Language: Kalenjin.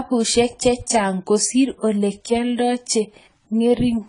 vitabishek chechang kosir ole kialdai che ngering